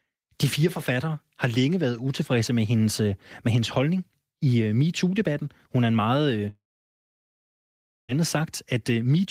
De fire forfattere har længe været utilfredse med hendes, øh, med hendes holdning i MeToo-debatten. Hun er en meget andet sagt, at